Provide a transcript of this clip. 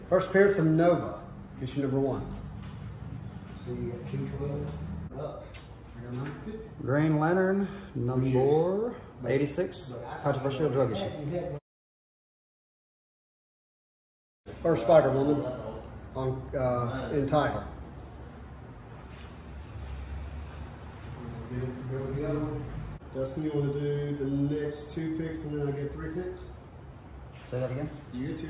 First appearance of Nova, issue number one. So you two two twelve? Green Lantern number 86, controversial drug issue. First Spider Woman on uh, in title. Dustin, you want to do the next two picks and then I get three picks? Say that again? You get two